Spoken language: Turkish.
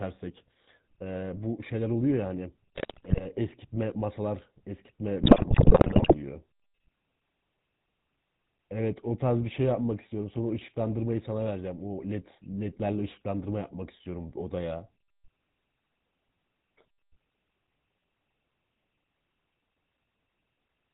geçersek e, bu şeyler oluyor yani. E, eskitme masalar, eskitme gardıroplar falan oluyor. Evet o tarz bir şey yapmak istiyorum. Sonra ışıklandırmayı sana vereceğim. O led, ledlerle ışıklandırma yapmak istiyorum odaya.